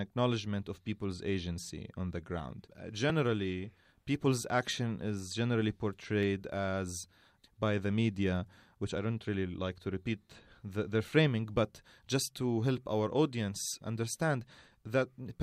acknowledgement of people's agency on the ground. Uh, generally, people's action is generally portrayed as by the media, which I don't really like to repeat the, their framing, but just to help our audience understand that